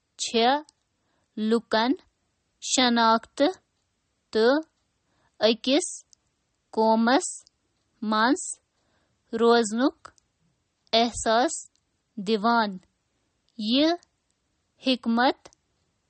لوث روزنٕچ